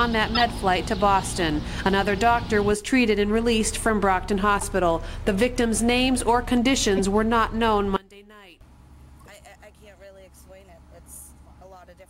on that med flight to Boston. Another doctor was treated and released from Brockton Hospital. The victims' names or conditions were not known Monday night. I, I can't really explain it. It's a lot of